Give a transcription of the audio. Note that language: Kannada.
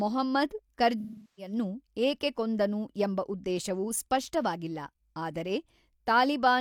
ಮೊಹಮ್ಮದ್, ಕರ್ಜಾಯಿಯನ್ನು ಏಕೆ ಕೊಂದನು ಎಂಬ ಉದ್ದೇಶವು ಸ್ಪಷ್ಟವಾಗಿಲ್ಲ, ಆದರೆ ತಾಲಿಬಾನ್